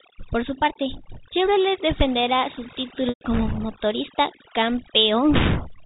Por su parte, Chevrolet defenderá su título como motorista campeón.